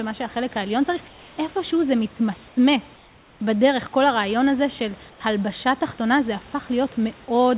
ומה שהחלק העליון צריך, איפשהו זה מתמסמס בדרך. כל הרעיון הזה של הלבשה תחתונה זה הפך להיות מאוד